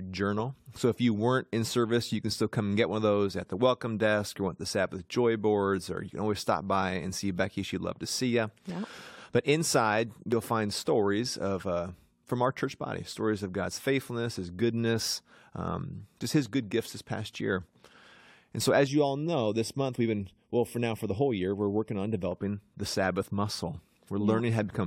journal. So if you weren't in service, you can still come and get one of those at the welcome desk or at the Sabbath joy boards, or you can always stop by and see Becky. She'd love to see you. Yeah. But inside, you'll find stories of uh, from our church body, stories of God's faithfulness, His goodness, um, just His good gifts this past year. And so, as you all know, this month we've been, well, for now, for the whole year, we're working on developing the Sabbath muscle. We're yeah. learning how to become